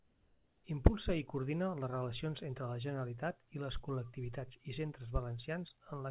Impulsa i coordina les relacions entre la Generalitat i les col·lectivitats i centres valencians en